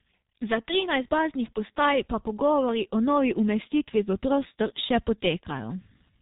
Za trinajst baznih postaj pa pogovori o novi umestitvi v prostor še potekajo.